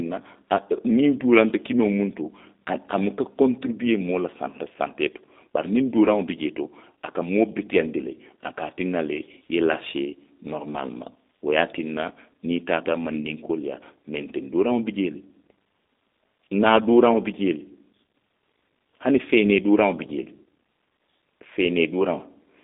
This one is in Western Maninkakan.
tinna, a, niŋ duuraŋ te kinoo muŋ to. a, a muka kontiribiyee moo la santi, santee to. Bari niŋ duuraŋo bi jee to, a ka moo beteyaandi le, a ka a tinna le i ye laasee norimaalomaŋ, wo ye a tinna, niŋ i taata mandinkoolu yaa. menteŋ duuraŋo bi jee le. hani feenee duuraŋo bi jee le. Feenee duuraŋo,